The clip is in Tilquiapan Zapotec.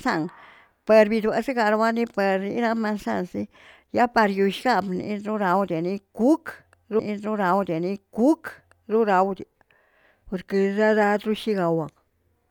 mansan pero bi zoazegaꞌrwaniper riram mansansi ya para yoll kanꞌ bneꞌ rora ordenkaꞌ kuꞌuk roraude porque yalaꞌ chopshi gaowan,